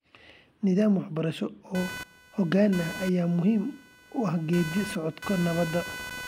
Nidaam waxbarasho oo xooggan ayaa muhiim u ah geeddi-socodka nabadda .